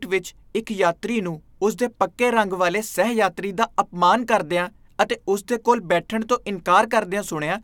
ਵਿੱਚ ਇੱਕ ਯਾਤਰੀ ਨੂੰ ਉਸ ਦੇ ਪੱਕੇ ਰੰਗ ਵਾਲੇ ਸਹਿ ਯਾਤਰੀ ਦਾ ਅਪਮਾਨ ਕਰਦੀਆਂ ਅਤੇ ਉਸ ਦੇ ਕੋਲ ਬੈਠਣ ਤੋਂ ਇਨਕਾਰ ਕਰਦਿਆ ਸੁਣਿਆ